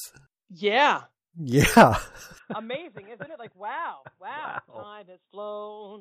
Yeah. Yeah. Amazing, isn't it? Like, wow, wow, wow. time has flown.